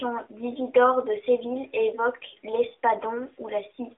d'Isidore de Séville évoque l'espadon ou la scie.